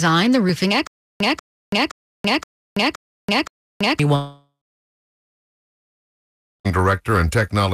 Design, the roofing 1221. Director and Technology